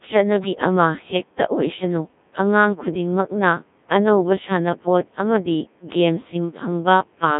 ꯆꯠꯅꯕꯤ ꯑꯃ ꯍꯦꯛꯇ ꯑꯣꯏꯁꯅꯨ, ꯑꯉꯥꯡ ꯈꯨꯗꯤꯡꯃꯛꯅ ꯑꯅꯧꯕ ꯁꯥꯟꯅꯄꯣꯠ ꯑꯃꯗꯤ ꯒꯦꯝꯁꯤꯡ ꯐꯪꯕ